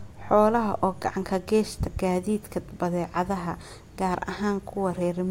Xoolaha oo gacan ka geysta gaadiidka badeecadaha gaar ahaan kuwa reer